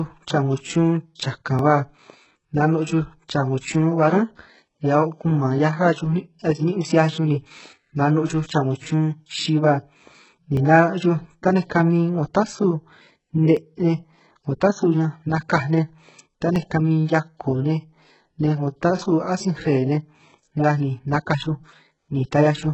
chaa 'ngo chun chakan ba nano' chuj cha 'ngo chun ba rán, hia o' kuman hiaj ruhua xuj ní' asij nin' un si 'hiaj xuj ni nano' xuj cha 'ngo chun xi ba, ni naran' xuj tanej kamin 'ngo tasu nej 'ngo tasu nne, 'ngo tasu ñanj nakaj tanej kamin hiako' nej 'ngo tasu atsíj re'e nej, ngaj ni nakaj xuj ni ta 'hiaj xuj